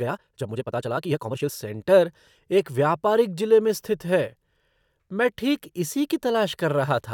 गया जब मुझे पता चला कि यह कॉमर्शियल सेंटर एक व्यापारिक जिले में स्थित है। मैं ठीक इसी की तलाश कर रहा